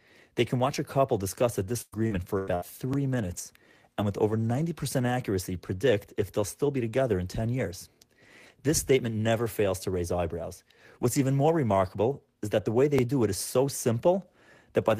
They can watch a couple discuss a disagreement for about three minutes and with over 90% accuracy predict if they'll still be together in 10 years. This statement never fails to raise eyebrows. What's even more remarkable is that the way they do it is so simple that by the